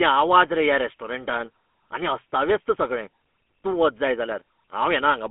कितें आवाज रे ह्या रॅस्टॉरंटांत? आनी अस्ताव्यस्त सगळें. तूं वच जाय जाल्यार, हांव येना हांगां